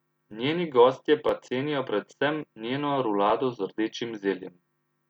Njeni gostje pa cenijo predvsem njeno rulado z rdečim zeljem.